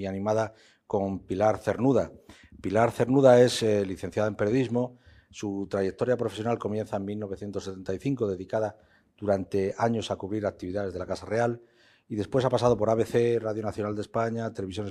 animada con Pilar Cernuda. Pilar Cernuda es eh, licenciada en periodismo. Su trayectoria profesional comienza en 1975, dedicada durante años a cubrir actividades de la Casa Real y después ha pasado por ABC, Radio Nacional de España, Televisión